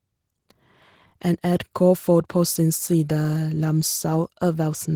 NRK får på sin side Ramsau-øvelsene